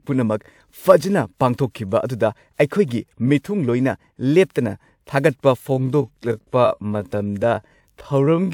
ꯄꯨꯝꯅꯃꯛ ꯐꯖꯅ ꯄꯥꯡꯊꯣꯛꯈꯤꯕ ꯑꯗꯨꯗ ꯑꯩꯈꯣꯏꯒꯤ ꯈꯨꯐꯝꯗꯨꯗ ꯂꯦꯞꯇꯅ ꯊꯥꯒꯠꯄ ꯐꯣꯡꯗꯣꯛꯂꯛꯄ ꯃꯇꯝꯗ ꯊꯧꯔꯝꯒꯤ